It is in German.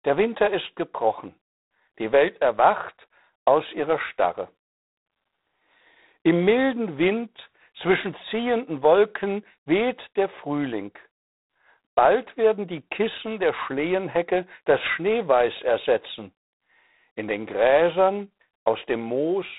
der Winter ist gebrochen, die Welt erwacht aus ihrer Starre. Im milden Wind zwischen ziehenden Wolken weht der Frühling. Bald werden die Kissen der Schlehenhecke das Schneeweiß ersetzen. In den Gräsern, aus dem Moos,